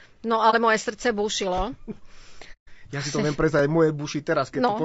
No ale moje srdce bušilo. Ja si to viem predstaviť moje buši teraz, keď no, to